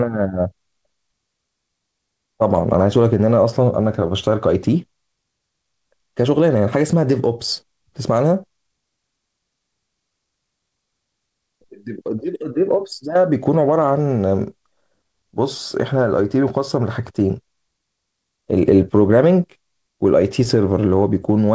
انا طبعا انا عايز اقول لك ان انا اصلا انا كان بشتغل كاي تي كشغلانه يعني حاجه اسمها ديف اوبس تسمع عنها الديف أوبس ده بيكون عبارة عن بص احنا الاي تي بيقسم لحاجتين البروجرامنج والاي تي سيرفر اللي هو بيكون